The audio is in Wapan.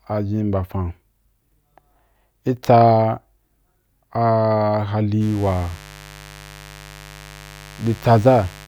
a zhin mbafa itsa hali wa di tsa za’i